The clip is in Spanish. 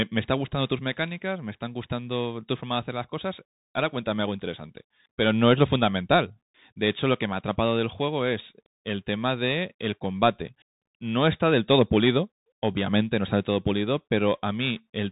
me, está gustando tus mecánicas, me están gustando tu forma de hacer las cosas, ahora cuéntame algo interesante. Pero no es lo fundamental. De hecho, lo que me ha atrapado del juego es el tema del el combate. No está del todo pulido, obviamente no está de todo pulido, pero a mí el